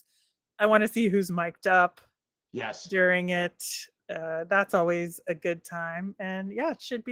I want to see who's mic'd up. Yes. During it. Uh, that's always a good time. And yeah, it should